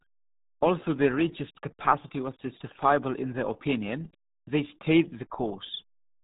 Although the reduced capacity was justifiable in their opinion, they stayed the course.